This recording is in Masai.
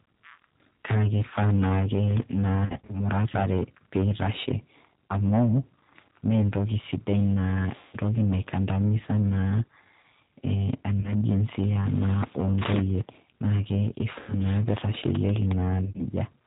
Kake ifaa naake naa emuratare piitashe amu meentoki sidai naa entoki naikandamiza naa ena jinsia naa o ntoyie, naake ifaa naa piitasheyieki naa neija.